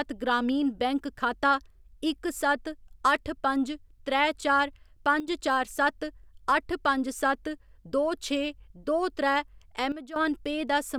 ग्रामीण bank खाता इक सत्त, अट्ठ पंज, त्रै चार, पंज चार सत्त, अट्ठ पंज सत्त, दो छे, दो त्रै अमेजान पेऽ दा